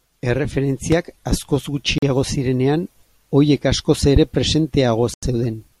Erreferentziak askoz gutxiago zirenean, horiek askoz ere presenteago zeuden.